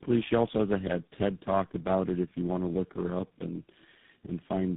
she also has a TED talk about it if you want to look her up and and find